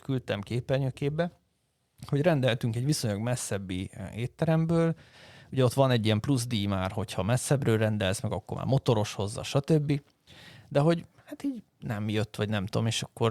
küldtem képernyőképbe, hogy rendeltünk egy viszonylag messzebbi eh, étteremből, ugye ott van egy ilyen plusz díj már, hogyha messzebbről rendelsz, meg akkor már motoros hozza, stb. De hogy hát így nem jött, vagy nem tudom, és akkor